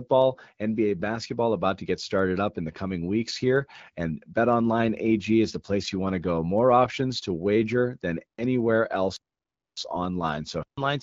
football, NBA basketball, about to get started up in the coming weeks here. And Bet Online AG is the place you want to go. More options to wager than anywhere else online. So, online